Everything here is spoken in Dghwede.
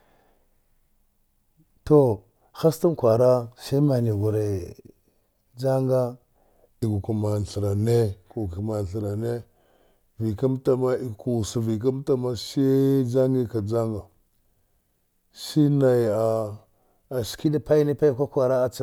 tu hastang kwara si mani hware janga ikwa ka amn thara ne ikwak ka manthrane va ikamta ma ikwa ka wusa va’aikamta ma see janggi ka janga sinai a aki da paini paika kwara asha